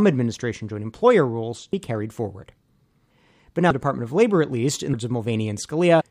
administration joint employer rules be carried forward. But now Department of Labor, at least, in words of Mulvaney and Scalia,